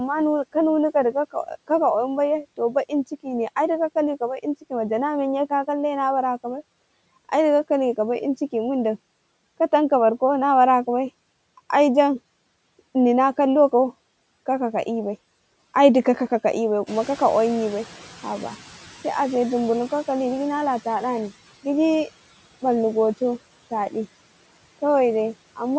amman ka nunuka dka ka kwa yin bai ye cikine ai duka kali ka ka bakin cikin ka tanka barkan na baraka bai, ai jan ini na mayakau kaka ka'i bai ai duka kaka ka'i bai haba se ase zumbulum ka kali ahidi na la ta ɗani, digi barni gocho tadiii kwayina,